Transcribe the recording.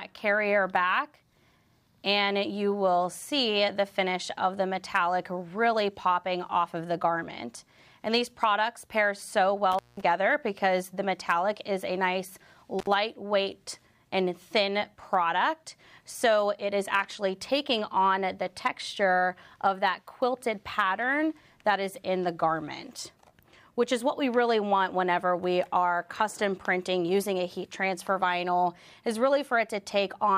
carrier back and you will see the finish of the metallic really popping off of the garment. And these products pair so well together because the metallic is a nice lightweight and thin product. So it is actually taking on the texture of that quilted pattern that is in the garment which is what we really want whenever we are custom printing using a heat transfer vinyl, is really for it to take on